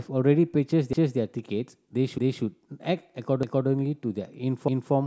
have already purchased their tickets they should act accordingly to their informed